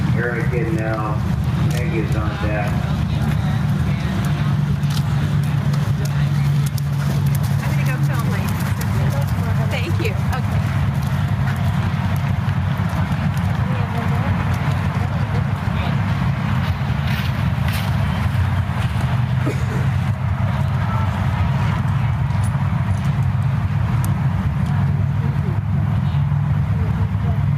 Eric in now, Maggie is on deck.